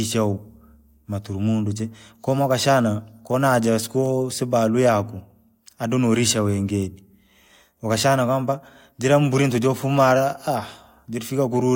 uturishia, maturumundu chee, komaa ukashona, konajaa siku sibalue yako. Edi norisha wingi, ukashana kwamba, jire mburi njo- jofumaa hara, jirifika kuru